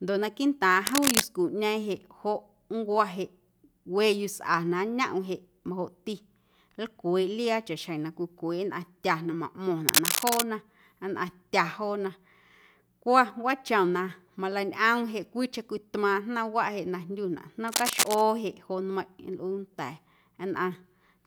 ndoꞌ naquiiꞌntaaⁿꞌ juu yuscuꞌñeeⁿ jeꞌ joꞌ nncwa jeꞌ we yusꞌa naañomꞌm jeꞌ majoꞌti nlcweeꞌ liaa chaꞌxjeⁿ na cwicweeꞌ nnꞌaⁿtya na maꞌmo̱ⁿnaꞌ na joona nnꞌaⁿtya joona cwa wꞌaachom na maleiñꞌoom cwiicheⁿ tmaaⁿꞌ jnoomwaꞌ jeꞌ na jndyunaꞌ jnoom caxꞌoo jeꞌ joꞌ nmeiⁿꞌ nlꞌuu nnda̱a̱ nnꞌaⁿ